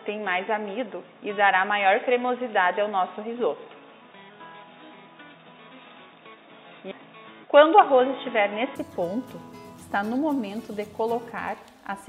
tem mais amido e dará maior cremosidade ao nosso risoto. Quando o arroz estiver nesse ponto, está no momento de colocar a